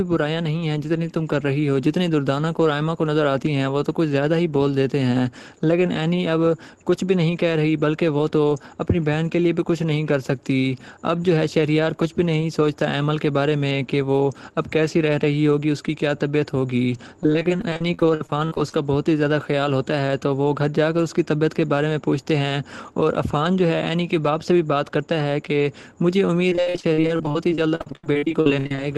बुराइयाँ नहीं हैं जितनी तुम कर रही हो जितनी दुर्दाना को रायमा को नज़र आती हैं वो तो कुछ ज़्यादा ही बोल देते हैं लेकिन एनी अब कुछ भी नहीं कह रही बल्कि वो तो अपनी बहन के लिए भी कुछ नहीं कर सकती अब जो है शहरियार कुछ भी नहीं सोचता एमल के बारे में कि वो अब कैसी रह रही होगी उसकी क्या तबीयत होगी लेकिन एनी को रफ़ान को उसका बहुत ही ज़्यादा ख्याल होता है तो वो घर जा जाकर उसकी तबीयत के बारे में पूछते हैं और अफ़ान जो है एनी के बाप से भी बात करता है कि मुझे उम्मीद है कि शहरियार बहुत ही जल्द आपकी बेटी को लेने आएगा